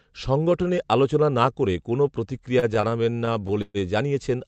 সংগঠনে আলোচনা না করে কোনও প্রতিক্রিয়া জানাবেন না বলে জানিয়েছেন